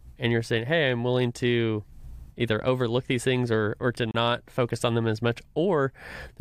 and you're saying, "Hey, I'm willing to either overlook these things or or to not focus on them as much or